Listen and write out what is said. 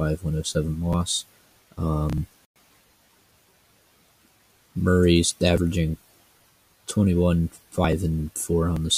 107 loss. Um, Murray's averaging 21 5 and 4 on the